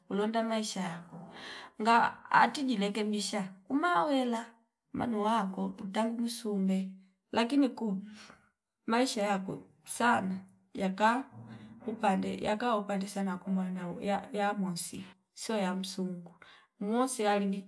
ulonda maisha yako ngaa atiji rekebisha kuma wela manu wako utangdu sume lakini kuu maisha yako sana yaka kupande yaka upande sana kumwana we ya- yamwosi sio yamsungu muosi alini